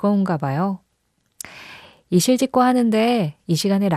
즐거운가 봐요. 이실직고 하는데 이 시간에